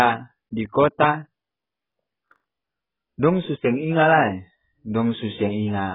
di kota, dong su seng inga lae, dong su seng inga